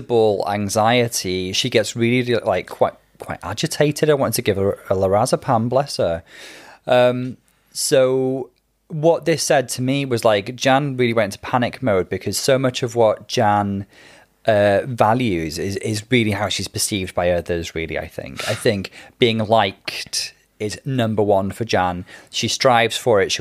anxiety. She gets really like quite quite agitated. I wanted to give her a lorazepam, bless her. Um, so what this said to me was like Jan really went into panic mode because so much of what Jan uh, values is is really how she's perceived by others. Really, I think. I think being liked is number one for Jan. She strives for it. She